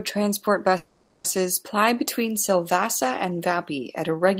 Transport Buses ply between Silvassa and Vapi at a regular